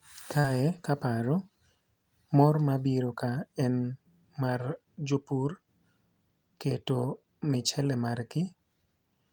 Kae kaparo mor mabiro ka en mar jopur keto michele mar gi